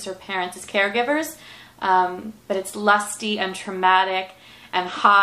her parents as caregivers. Um, but it's lusty and traumatic and hot,